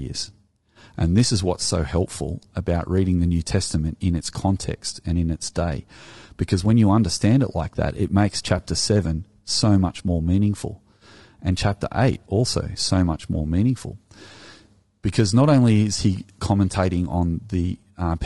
is. And this is what's so helpful about reading the New Testament in its context and in its day. Because when you understand it like that, it makes chapter 7 so much more meaningful. And chapter 8 also so much more meaningful. Because not only is he commentating on the uh,